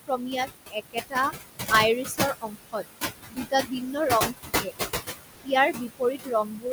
হেটেৰোক্ৰমিয়াত, একেটা আইৰিছৰ অংশত দুটা ভিন্ন ৰং থাকে, ইয়াৰ বিপৰীত ৰংবোৰ